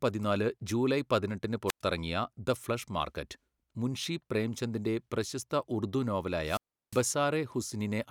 പതിനാല് ജൂലൈ പതിനെട്ടിന് പുറത്തിറങ്ങിയ ദ ഫ്ലെഷ് മാർക്കറ്റ്, മുൻഷി പ്രേംചന്ദിൻ്റെ പ്രശസ്ത ഉർദു നോവലായ ബസാറെ ഹുസ്നിനെ